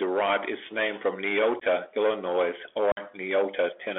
derived its name from Niota, Illinois or Niota,